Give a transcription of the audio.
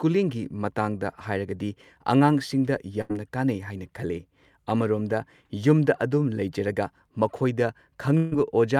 ꯁ꯭ꯀꯨꯂꯤꯡꯒꯤ ꯃꯇꯥꯡꯗ ꯍꯥꯏꯔꯒꯗꯤ ꯑꯉꯥꯡꯁꯤꯡꯗ ꯌꯥꯝꯅ ꯀꯥꯟꯅꯩ ꯍꯥꯏꯅ ꯈꯜꯂꯦ꯫ ꯑꯃꯔꯣꯝꯗ ꯌꯨꯝꯗ ꯑꯗꯨꯝ ꯂꯩꯖꯔꯒ ꯃꯈꯣꯏꯗ ꯈꯪꯅꯤꯡꯕ ꯑꯣꯖꯥꯅ